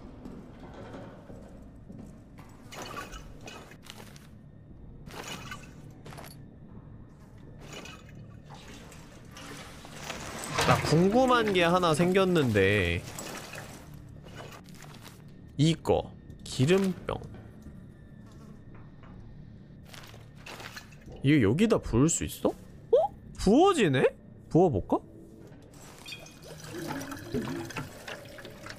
궁금한 게 하나 생겼는데 이거 기름병 이거 여기다 부을 수 있어? 어? 부어지네? 부어볼까?